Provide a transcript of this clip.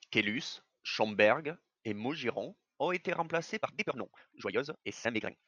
Quelus, Schomberg et Maugiron ont été remplacés par d’Épernon, Joyeuse et Saint-Mégrin.